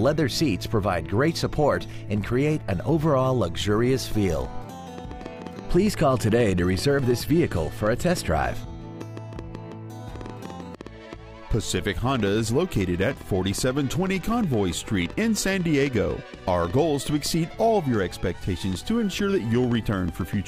leather seats provide great support and create an overall luxurious feel. Please call today to reserve this vehicle for a test drive. Pacific Honda is located at 4720 Convoy Street in San Diego. Our goal is to exceed all of your expectations to ensure that you'll return for future